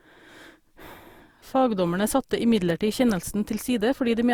Fagdommerne satte imidlertid kjennelsen tilside, fordi de